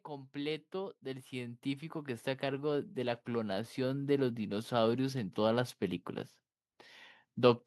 completo del científico que está a cargo de la clonación de los dinosaurios en todas las películas?